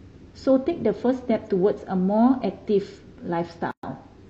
so take the first step towards a more active lifestyle